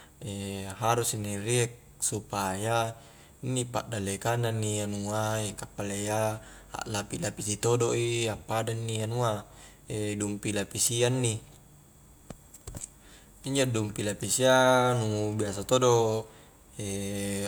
harus inni riek supaya inni pakdallekang na inni anua kappalayya aklapi-lapisi todo' i, appada inni anua dumpi lapisi a inni injo dumpi lapisi a nu biasa todo'